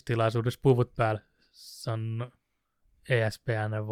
tiedotustilaisuudessa puvut päällä. Se on ESPN vai